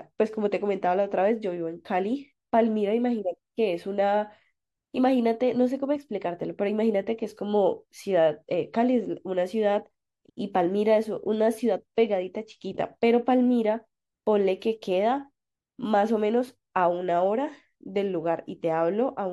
pues como te comentaba la otra vez, yo vivo en Cali. Palmira, imagínate que es una, imagínate, no sé cómo explicártelo, pero imagínate que es como ciudad, eh, Cali es una ciudad y Palmira es una ciudad pegadita chiquita, pero Palmira, ponle que queda más o menos a una hora del lugar y te hablo a